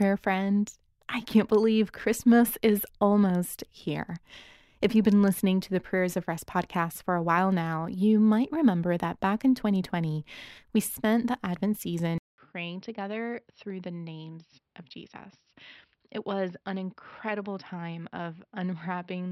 prayer friend. I can't believe Christmas is almost here. If you've been listening to the Prayers of Rest podcast for a while now, you might remember that back in 2020, we spent the Advent season praying together through the names of Jesus. It was an incredible time of unwrapping